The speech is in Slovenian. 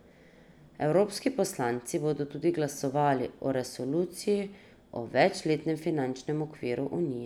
Evropski poslanci bodo tudi glasovali o resoluciji o večletnem finančnem okviru unije.